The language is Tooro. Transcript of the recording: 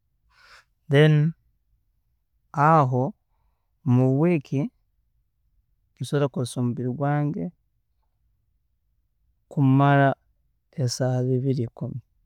then aho mu week nsobola kukozesa omubiri gwange kumara esaaha bibiri ikumi.